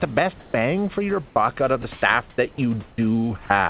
the best bang for your buck out of the staff that you do have,